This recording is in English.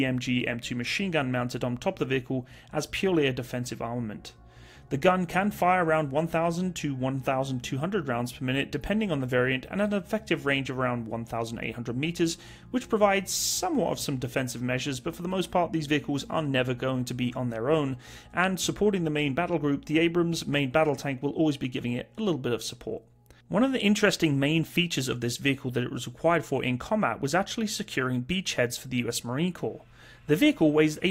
BMG M2 machine gun mounted on top of the vehicle as purely a defensive armament. The gun can fire around 1,000 to 1,200 rounds per minute depending on the variant and an effective range of around 1,800 meters, which provides somewhat of some defensive measures, but for the most part these vehicles are never going to be on their own, and supporting the main battle group, the Abrams main battle tank will always be giving it a little bit of support. One of the interesting main features of this vehicle that it was required for in combat was actually securing beachheads for the US Marine Corps. The vehicle weighs a